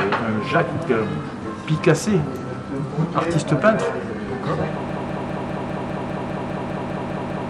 Jacques Picassé, artiste peintre.